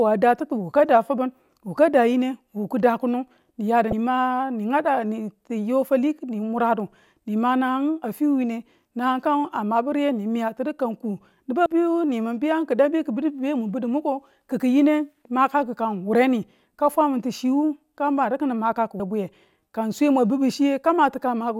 wu a daa tittu wu ka daa fi̱bi̱n wu ka daa yineng wu ki daa kinung nin yadu nin fali ni muradu ni ma nagangu a fi wiine nangang kagu a mabu riye ni miyatinu ka ng ku nibu nimin biyan ki̱da be ki̱ bi̱du bi̱ben mu budu muko ki̱ki̱ yineng akaki̱kangu wureni ka fwemin ti chewu. ka madu kini makaku bwiyu ka ng swe mang mabu chiye. ka mati ka maku